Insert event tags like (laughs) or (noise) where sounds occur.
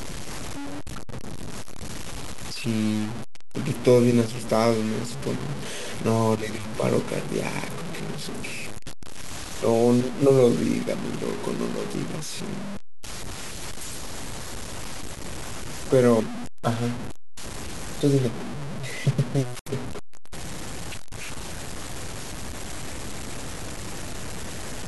Sí. Y pues todos bien asustados, ¿no? Se ponen, no, le dio un paro cardíaco y que no sé qué. No, no, no lo diga, mi loco, no lo diga, sí. Pero, ajá, tú dime. (laughs)